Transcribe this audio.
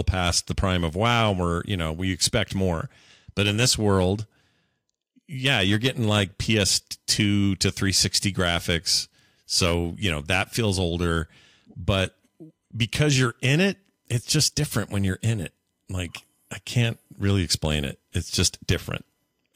past the prime of WoW. And we're you know we expect more, but in this world, yeah, you're getting like PS2 to 360 graphics, so you know that feels older, but because you're in it, it's just different when you're in it. Like I can't really explain it. It's just different.